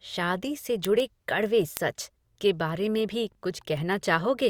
"शादी से जुड़े कड़वे सच" के बारे में भी कुछ कहना चाहोगे?